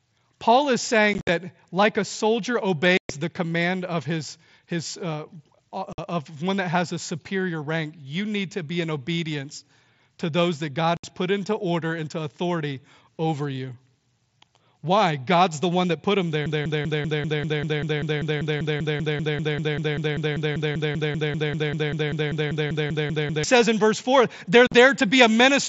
Paul is saying that, like a soldier obeys the command of his, his uh, uh, of one that has a superior rank, you need to be in obedience to those that God has put into order, into authority over you. Why? God's the one that put him there. says in verse 4, they're there to be a minister